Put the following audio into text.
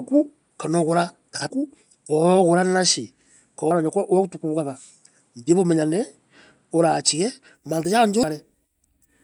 oku, kana ugura taata oku, koogura nache, koogura mwari o nyakwe uria tukuugaga. Thii bumenyane, uraachie, mantu jaangi ukarakare,